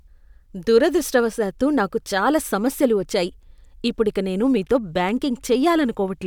దురదృష్టవశాత్తు నాకు చాలా సమస్యలు వచ్చాయి, ఇప్పుడిక నేను మీతో బ్యాంకింగ్ చేయాలనుకోవట్లేదు.